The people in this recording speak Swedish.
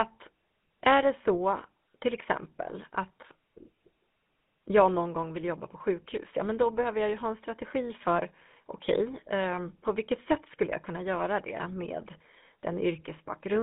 att är det så till exempel att jag någon gång vill jobba på sjukhus, ja men då behöver jag ju ha en strategi för, okej, okay, eh, på vilket sätt skulle jag kunna göra det med den yrkesbakgrund